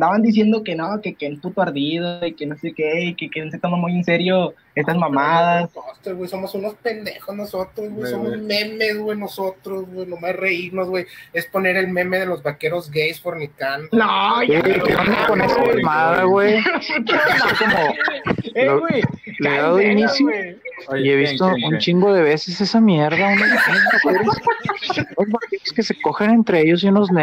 andaban diciendo que no, que, que el puto ardido y que no sé qué, que, que se toma muy en serio estas ah, mamadas. Este, güey, somos unos pendejos nosotros, güey, somos memes, güey, nosotros, güey, lo más reírnos, güey, es poner el meme de los vaqueros gays fornicando. No, ya, con esa mamada, güey. Eh, güey, le he dado inicio y he visto un chingo de veces esa mierda. Unos que se cogen entre ellos y unos